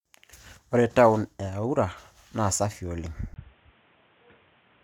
Ore toan e Aura naa safi oleng'